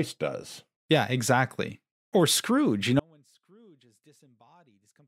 does. Yeah, exactly. Or Scrooge, you know,